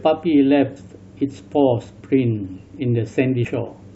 puppy left its paws print in the sandy shore